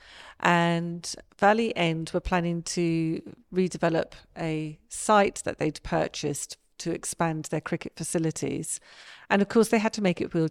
and Valley End were planning to redevelop a site that they'd purchased to expand their cricket facilities. And of course, they had to make it wheelchair